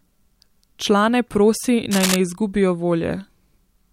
Člane prosi, naj ne izgubijo volje.